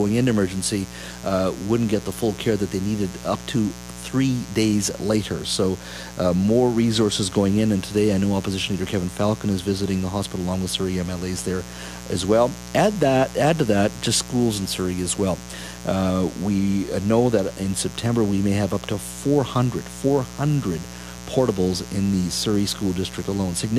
going into emergency uh, wouldn't get the the full care that they needed up to three days later. So, uh, more resources going in. And today, I know Opposition Leader Kevin Falcon is visiting the hospital along with Surrey MLAs there as well. Add that, add to that, just schools in Surrey as well. Uh, we know that in September we may have up to 400, 400 portables in the Surrey school district alone.